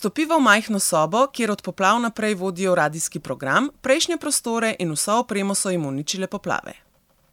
Vstopiva v majhno sobo, kjer od poplav naprej vodijo radijski program, prejšnje prostore in vso opremo so jim uničile poplave.